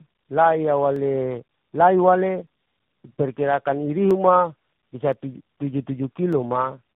laya wale, lay wale perkirakan irihu ma, bisa tujuh-tujuh kilo ma